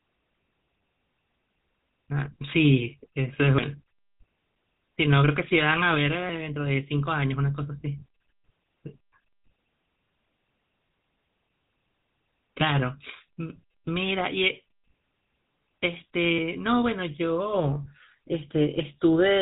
ah, sí, eso es bueno. Si no, creo que sí van a ver eh, dentro de cinco años, una cosa así. Claro. M- mira, y eh, este, no, bueno, yo este, estuve